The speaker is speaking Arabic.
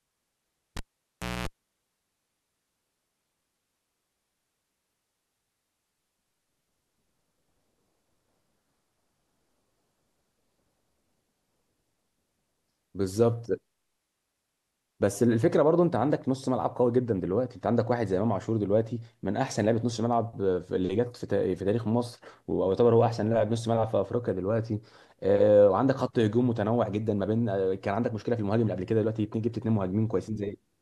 بالظبط بس الفكره برضو انت عندك نص ملعب قوي جدا دلوقتي انت عندك واحد زي امام عاشور دلوقتي من احسن لعيبه نص ملعب في- اللي جت في تا- في تاريخ مصر ويعتبر هو احسن لاعب نص ملعب في افريقيا دلوقتي آه، وعندك خط هجوم متنوع جدا ما بين آه، كان عندك مشكله في المهاجم اللي قبل كده دلوقتي اتنين جبت اتنين مهاجمين كويسين زي